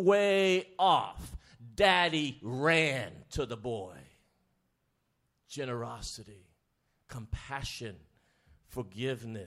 way off, daddy ran to the boy. Generosity, compassion, forgiveness,